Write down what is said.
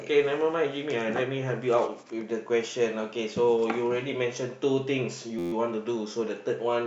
never mind give me let me help you out with the question okay so you already mention two things you want to do so the third one